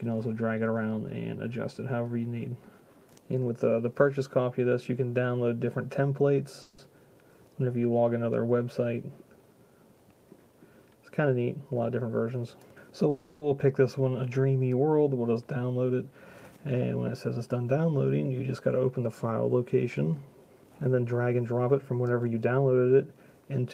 can also drag it around and adjust it however you need. And with uh, the purchase copy of this, you can download different templates whenever you log into their website. It's kind of neat, a lot of different versions. So we'll pick this one, A Dreamy World. We'll just download it. And when it says it's done downloading, you just got to open the file location and then drag and drop it from wherever you downloaded it into